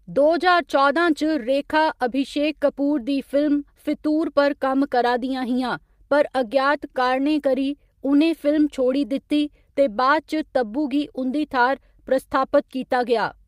दो ज्हार चौदां च, रेखा अभिशेक कपूर दी फिल्म 'फितूर' पर कम्म करा दिया हियां, पर अज्ञात कारणें करी उ'नें फिल्म छोड़ी दित्ती ते बाद इच तब्बू गी उं'दी थाह्‌‌‌र प्रतिस्थापत कीता गेआ।